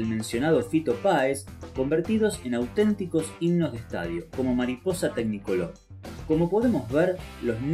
mencionado Fito Páez convertidos en auténticos himnos de estadio, como Mariposa Tecnicolor. Como podemos ver, los